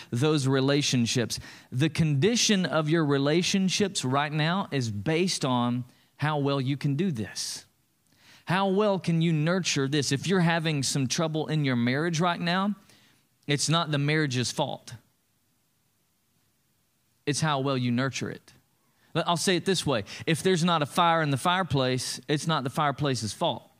those relationships. The condition of your relationships right now is based on how well you can do this. How well can you nurture this? If you're having some trouble in your marriage right now, it's not the marriage's fault, it's how well you nurture it. I'll say it this way if there's not a fire in the fireplace, it's not the fireplace's fault